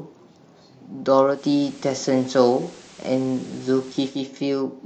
Dorothy Tessensohn and Zulkifli